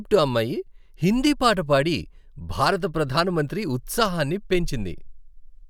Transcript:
అమ్మాయి హిందీ పాట పాడి భారత ప్రధాన మంత్రి ఉత్సాహాన్ని పెంచింది.